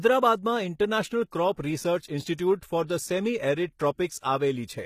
હૈદરાબાદમાં International Crop Research Institute for the Semi Arid Tropics આવેલી છે.